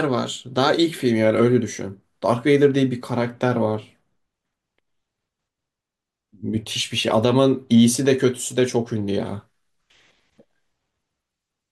var. Daha ilk film yani öyle düşün. Darth Vader diye bir karakter var. Müthiş bir şey. Adamın iyisi de kötüsü de çok ünlü ya.